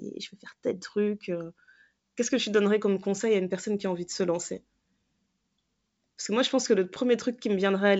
je vais faire tel truc. Euh. qu'est-ce que tu donnerais comme conseil à une personne qui a envie de se lancer Parce que moi, je pense que le premier truc qui me viendrait à